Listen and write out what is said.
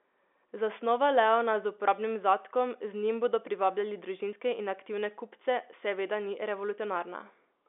Zasnova leona z uporabnim zadkom, z njim bodo privabljali družinske in aktivne kupce, seveda ni revolucionarna.